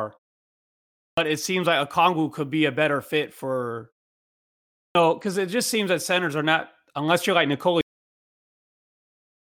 but it seems like Okongwu could be a better fit for know because it just seems that centers are not unless you're like Nikola